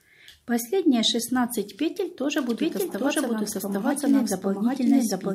Последние 16 петель тоже будут оставаться на вспомогательной дополнительной спице.